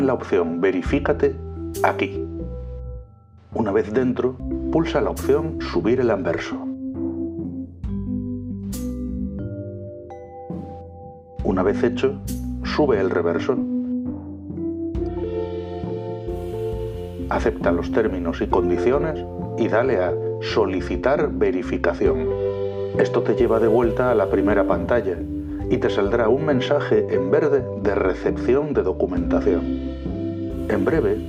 en la opción Verifícate aquí. Una vez dentro, pulsa la opción Subir el anverso. Una vez hecho, sube el reverso acepta los términos y condiciones y dale a solicitar verificación. Esto te lleva de vuelta a la primera pantalla y te saldrá un mensaje en verde de recepción de documentación. En breve